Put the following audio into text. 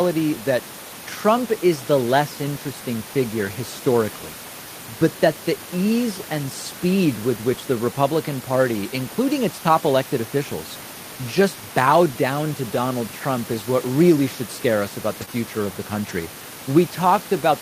that Trump is the less interesting figure historically, but that the ease and speed with which the Republican Party, including its top elected officials, just bowed down to Donald Trump is what really should scare us about the future of the country. We talked about